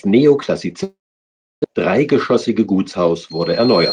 neoklassizistische, dreigeschossige Gutshaus wurde erneuert.